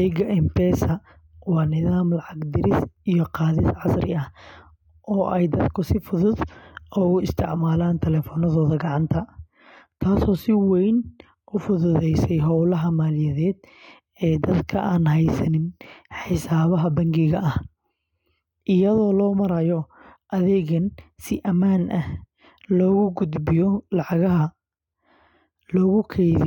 M-Pesa waa nidaam lacag diris iyo qaadis casri ah oo ay dadku si fudud ugu isticmaalaan taleefannadooda gacanta, taasoo si weyn u fududeysay howlaha maaliyadeed ee dadka aan haysan xisaabaad bangiyo ah, iyadoo loo marayo adeeggan si amaan ah loogu gudbiyo lacagaha, loogu kaydiyo,